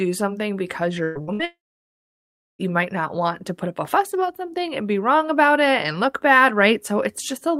do something because you're a woman you might not want to put up a fuss about something and be wrong about it and look bad, right? So it's just a